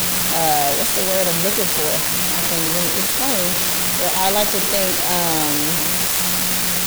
uh, what's the word I'm looking for? I can't even explain. Well, I like to think. Um,